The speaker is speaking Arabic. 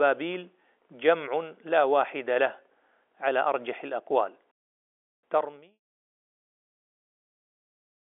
وابابيل جمع لا واحد له على ارجح الاقوال ترميهم بحجاره من سجيل